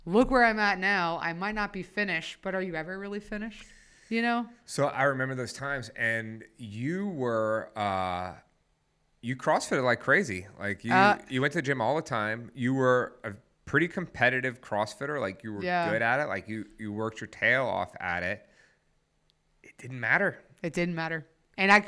Look where I'm at now. I might not be finished, but are you ever really finished? You know? So I remember those times, and you were. Uh you CrossFitted like crazy. Like you, uh, you went to the gym all the time. You were a pretty competitive CrossFitter. Like you were yeah. good at it. Like you you worked your tail off at it. It didn't matter. It didn't matter. And I